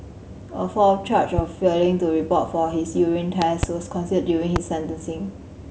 a fourth charge of failing to report for his urine test was considered during his sentencing